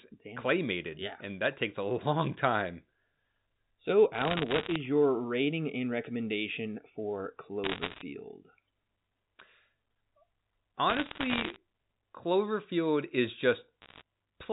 Damn. claymated, yeah. and that takes a long time. So, Alan, what is your rating and recommendation for Cloverfield? Honestly, Cloverfield is just